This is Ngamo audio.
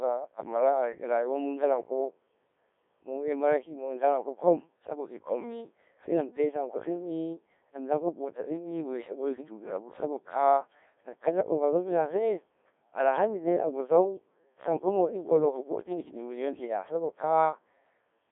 dabba amara arayuwa mu dolanko mu ai mara ki mu dolanko kom sabo ki komi si na mu daitanko sim'i na mu a ka kajo kom milase arahanni dai a bo zau sanko moɗi bolou ka botini milyan ki ƴa sabo kaa'a